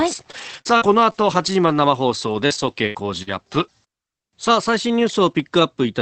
い、さあ、この後8時まで生放送です。OK 工事アップ。さあ、最新ニュースをピックアップいた